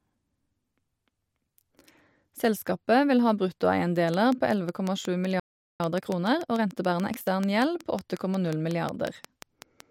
Selskapet vil ha bruttoeiendeler på 11,7 milliarder kroner og rentebærende ekstern gjeld på 8,0 milliarder.